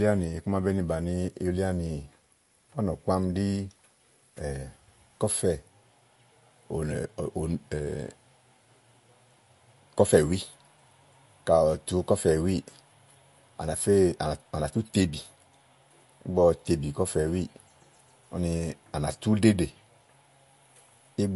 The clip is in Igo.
iyilianì iku màa be ni iyilianì ówò nɔ̀ku ámi ɖi kɔ̀fɛ̀, kɔ̀fɛ̀wì, ka à zu kɔ̀fɛ̀wíì, à ná féè, á nà tú tebì ígbɔ ɔwɔ tebí kɔ̀fɛ̀ wíì úni ànà tú ɖèɖè ígbɔ